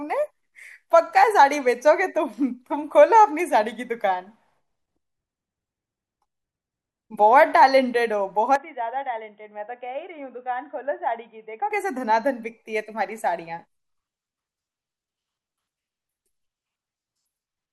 तुमने पक्का साड़ी बेचोगे तुम तुम खोलो अपनी साड़ी की दुकान बहुत टैलेंटेड हो बहुत ही ज्यादा टैलेंटेड मैं तो कह ही रही हूँ दुकान खोलो साड़ी की देखो कैसे धनाधन बिकती है तुम्हारी साड़ियाँ